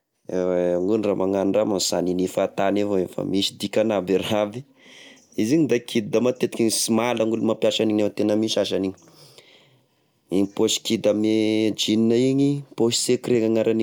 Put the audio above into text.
Io ndra magnaon-drahy sy hagniny fahatagny avao io, fa misy dikagny aby io raha aby izy igny da kidy da matetika izy sy mahalagny olo mampiasa agniny ao, tena misy aza ny igny pôsy kidy amy jeans igny pôsy secret agnaraniny,